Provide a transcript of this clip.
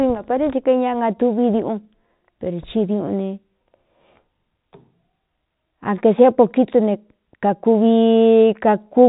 na paré si kéi ñaa nga tuví diuꞌun per i diuꞌun ne a ēsiá po kítu ne kākuvi kakúvi